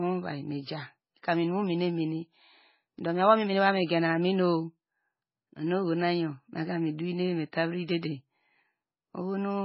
ovai meja kam inum mu menemere, makra bow kome gen aminor onu ohonayo meka me tavri ideden ohonu